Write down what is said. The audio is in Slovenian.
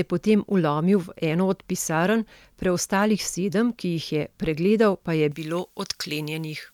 je potem vlomil v eno od pisarn, preostalih sedem, ki jih je pregledal, pa je bilo odklenjenih.